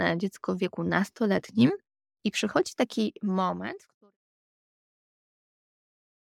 dziecko w wieku nastoletnim. I przychodzi taki moment, w którym te dzieci dorastają i opuszczają